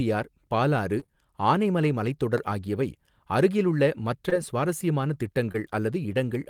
சோழியார், பாலாறு, ஆனைமலை மலைத்தொடர் ஆகியவை அருகிலுள்ள மற்ற சுவாரஸ்யமான திட்டங்கள் அல்லது இடங்கள்